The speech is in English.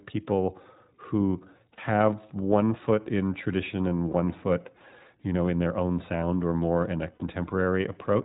people who have one foot in tradition and one foot, you know, in their own sound or more in a contemporary approach.